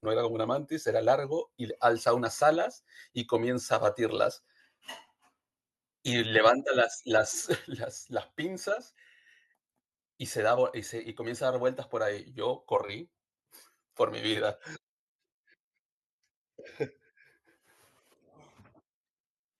no era como una mantis, era largo y alza unas alas y comienza a batirlas y levanta las, las, las, las pinzas y, se da, y, se- y comienza a dar vueltas por ahí. Yo corrí por mi vida.